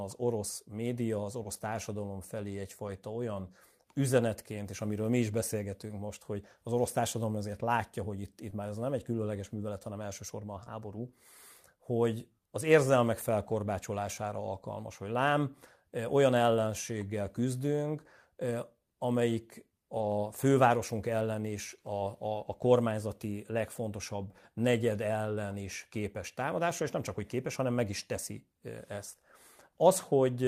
az orosz média, az orosz társadalom felé egyfajta olyan üzenetként, és amiről mi is beszélgetünk most, hogy az orosz társadalom azért látja, hogy itt, itt már ez nem egy különleges művelet, hanem elsősorban a háború, hogy az érzelmek felkorbácsolására alkalmas, hogy lám, olyan ellenséggel küzdünk, amelyik a fővárosunk ellen is, a, a, a kormányzati legfontosabb negyed ellen is képes támadásra, és nem csak, hogy képes, hanem meg is teszi ezt. Az, hogy